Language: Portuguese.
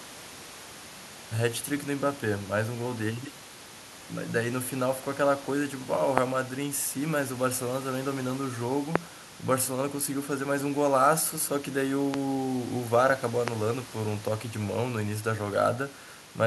hat-trick do Mbappé, mais um gol dele. Mas daí no final ficou aquela coisa tipo, ah, o Real Madrid em si, mas o Barcelona também dominando o jogo. O Barcelona conseguiu fazer mais um golaço, só que daí o, o VAR acabou anulando por um toque de mão no início da jogada. Mas